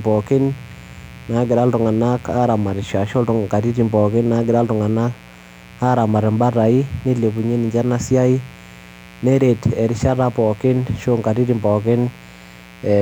pookin, naagira iltungank aaramatisho. ashu aa nkatitin pookin naagira iltungank aaramat ibatai, nilepunye ninche ena siai, neret erishata pookin ashu aa nkatitin, pookin